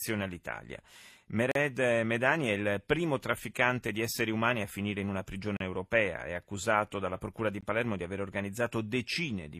all'Italia. Mered Medagne è il primo trafficante di esseri umani a finire in una prigione europea. È accusato dalla Procura di Palermo di aver aver organizzato decine di